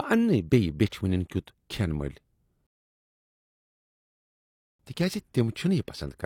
بہٕ اننہٕ نہٕ بیٚیہ بیٚچھ وٕنیٚن کیُت کھین مٔلۍ تکیاز تم چھنہٕ یہ پسند